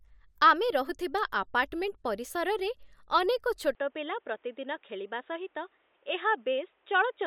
ଆମେ ରହୁଥିବା ଆପାର୍ଟମେଣ୍ଟ ପରିସରରେ ଅନେକ ଛୋଟ ପିଲା ପ୍ରତିଦିନ ଖେଳିବା ସହିତ ଏହା ବେଶ୍